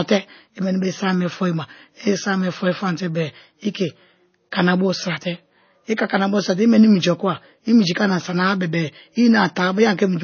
te, i meni bo isam me foi ba, i isam me foi famate be-e i ke kana bo sira te, i ke kana bo sira te i meni minji okiba i minji ke ana sana-a bebe-e i ene ini tan ba i ani ke minji